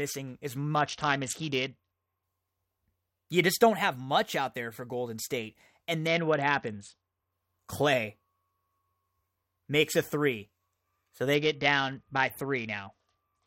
missing as much time as he did. You just don't have much out there for Golden State. And then what happens? Klay makes a three. So they get down by three now